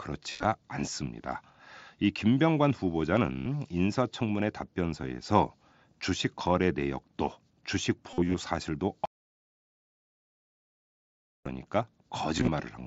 그렇지가 않습니다. 이 김병관 후보자는 인사청문회 답변서에서 주식 거래 내역도 주식 보유 사실도 그러니까 거짓말을 한